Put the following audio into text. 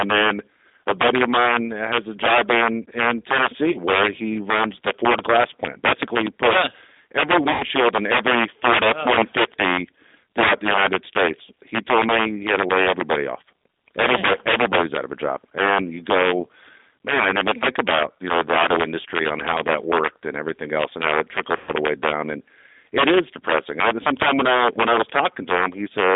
then a buddy of mine has a job in in Tennessee where he runs the Ford glass plant. Basically, he puts yeah. every windshield in every Ford F one fifty throughout the United States. He told me he had to lay everybody off. Everybody, yeah. everybody's out of a job, and you go man, I didn't even think about you know the auto industry on how that worked and everything else and how it trickles the way down and it is depressing. And at the same time, when I when I was talking to him, he says,